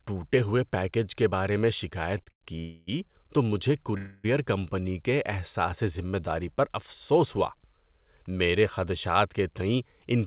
ٹوٹے ہوئے پیکیج کے بارے میں شکایت کی تو مجھے کورئیر کمپنی کےاحساسِ ذمہ داری پر افسوس ہوا۔ میرے خدشات کے تئیں ان